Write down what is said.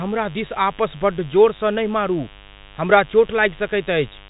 हमरा दिस आपस बड्ड जोरसँ नहि मारू। हमरा चोट लागि सकैत अछि।